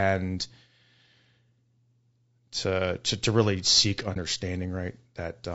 and to to, to really seek understanding, right? That